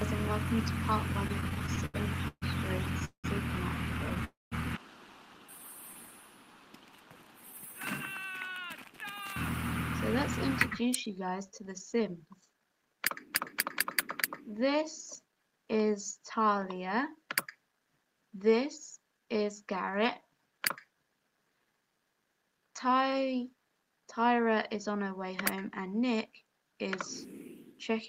guys and welcome to part 1 of the Sims 3 Supernatural. So let's introduce you guys to the Sims. This is Talia. This is Garrett. Ty Tyra is on her way home and Nick is checking